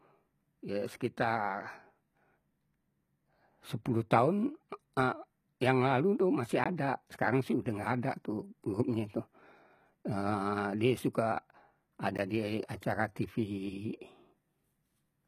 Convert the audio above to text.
ye sekitar sepuluh tahun yang lalu tu masih ada, sekarang sih udah nggak ada tu grupnye tuh. die suka ada di acara tv.